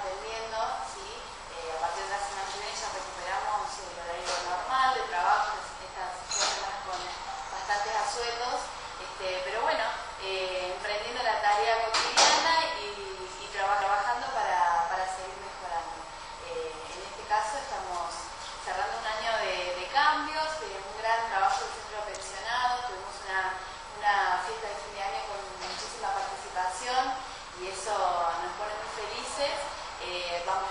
atendiendo, ¿sí? gran trabajo del centro pensionado, tuvimos una, fiesta de fin de año con muchísima participación y eso nos pone muy felices. Eh, vamos